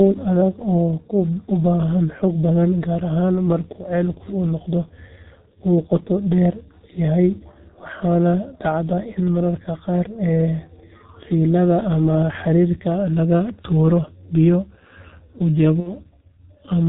hawl adag oo u baahan xoog badan gaar ahaan marka ceelku uu qoto dheer yahay waxaana dhacda in mararka qaar fiilada ama xarigga laga tuuro biyo uu jabo ama